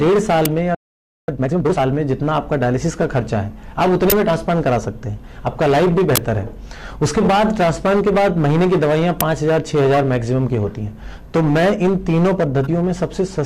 डेढ़ साल में या मैक्सिमम दो साल में जितना आपका डायलिसिस का खर्चा है आप उतने में ट्रांसप्लांट करा सकते हैं आपका लाइफ भी बेहतर है उसके बाद ट्रांसप्लांट के बाद महीने की दवाइयाँ पाँच हज़ार छः हज़ार मैक्सिमम की होती हैं तो मैं इन तीनों पद्धतियों में सबसे